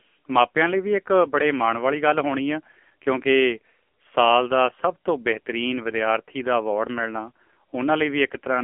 ਮਾਪਿਆਂ ਲਈ ਵੀ ਇੱਕ ਬੜੇ ਮਾਣ ਵਾਲੀ ਗੱਲ ਹੋਣੀ ਆ ਕਿਉਂਕਿ ਸਾਲ ਦਾ ਸਭ ਤੋਂ ਬਿਹਤਰੀਨ ਵਿਦਿਆਰਥੀ ਦਾ ਅਵਾਰਡ ਮਿਲਣਾ ਉਹਨਾਂ ਲਈ ਵੀ ਇੱਕ ਤਰ੍ਹਾਂ